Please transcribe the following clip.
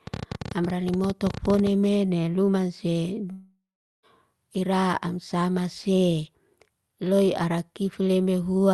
Ham ralimoto kufoneme, ne lumanse kiraam samase. Loy ara kifleme